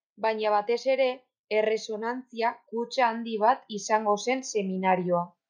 Baina batez ere, erresonantzia kutxa handi bat izango zen seminarioa.